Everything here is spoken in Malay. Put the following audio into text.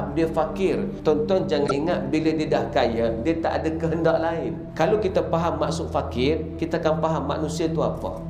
dia fakir. Tonton jangan ingat bila dia dah kaya, dia tak ada kehendak lain. Kalau kita faham maksud fakir, kita akan faham manusia itu apa.